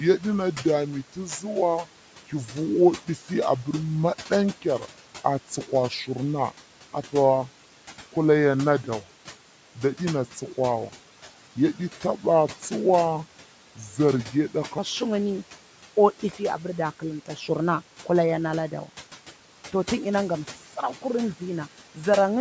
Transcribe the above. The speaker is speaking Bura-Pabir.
Yaɗina damititsiwa kiru akwa difi abirwa madanker a tsikwa surna apa kula ya ndadawa, da dina tsikwawa, yaɗi taba tsiwa zargida ka suginiwa, akwa difi abir nda kilimta surna wa kula ya ndada wa, to tin yara nga msira kurir tsina, zara